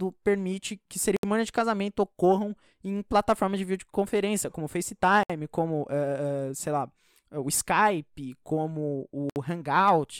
permite que cerimônias de casamento ocorram em plataformas de videoconferência, como o FaceTime, como, uh, uh, sei lá, o Skype, como o Hangouts,